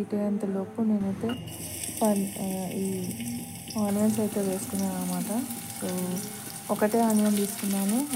heat అయ్యేంతలోపు నేనైతే పన్ ఈ ఆనియన్స్ అయితే వేసుకున్నాను అనమాట సో ఒకటే ఆనియన్ తీసుకున్నాను